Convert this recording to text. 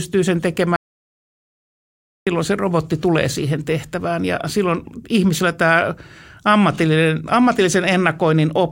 pystyy sen tekemään silloin se robotti tulee siihen tehtävään ja silloin ihmisillä tämä ammatillinen, ammatillisen ennakoinnin